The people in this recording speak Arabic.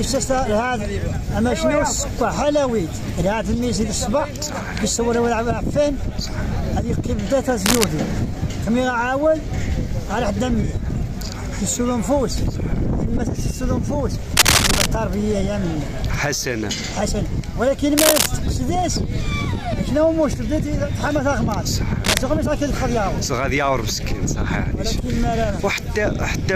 كيفاش هذا اما شنو الصباح حلاوي رهات الميزي الصباح كيصور ولا عفان صحيح يقبدا زيودي خميرة عاول على حد دمي يسولو نفوس ما تسولو نفوس تقريبا تربية يعني حسنة حسنة ولكن ما تقصديش شنو موش بديتي تحمس اغمار صح يعني سوغني صح تدخل ياور صغار ياور مسكين صح علاش وحتى حتى